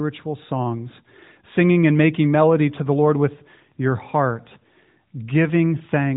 spiritual songs, singing and making melody to the Lord with your heart, giving thanks